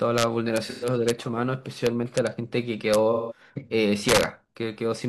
toda la vulneración los derechos humanos, especialmente a la gente que quedó eh, ciega, que quedó sin